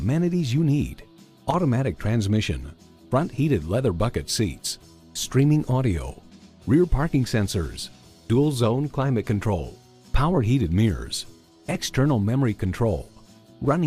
amenities you need. Automatic transmission, front heated leather bucket seats, streaming audio, rear parking sensors, dual zone climate control, power heated mirrors, external memory control, running